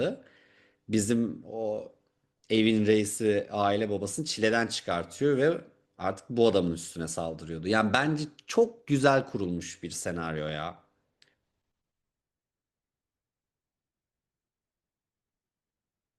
bizim o evin reisi aile babasını çileden çıkartıyor ve artık bu adamın üstüne saldırıyordu. Yani bence çok güzel kurulmuş bir senaryo ya.